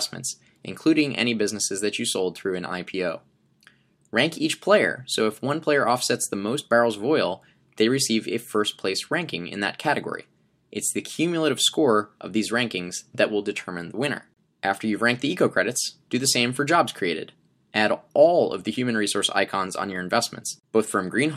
investments, including any businesses that you sold through an IPO. Rank each player, so if one player offsets the most barrels of oil, they receive a first place ranking in that category. It's the cumulative score of these rankings that will determine the winner. After you've ranked the eco credits, do the same for jobs created add all of the human resource icons on your investments, both from green